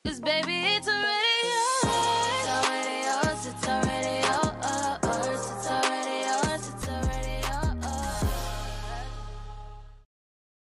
baby, it's a